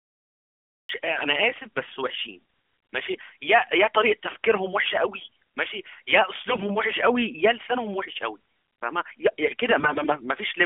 هنا مش انا اسف بس وحشين ماشي يا يا طريقة تفكيرهم وحشة قوي ماشي يا اسلوبهم وحش قوي يا لسانهم وحش قوي فاهمة يا- يا كده ما ما ما ما فيش